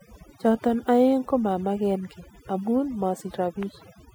"Choton aeng komamagenki, amun mosich rapishek.